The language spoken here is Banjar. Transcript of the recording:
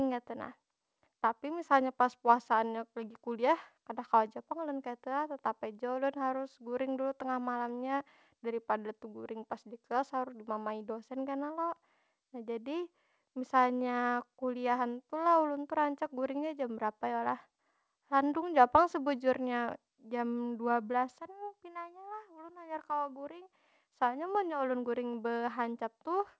kaytu nah. Tapi, misalnya pas puasaannya lagi kuliah kada kawa jua pang ulun kaytu lah. Tetap ai jua ulun harus guring dulu tengah malamnya, daripada teguring pas di kelas haur dimamai dosen kena lo. Nah, jadi misalnya kuliahan tu lo, ulun tu rancak guringnya jam berapa yo lah? Landung ja pang sebujurnya, jam dua belasan pinanya lah ulun hanyar kawa guring. Soalnya munnya ulun guring behancap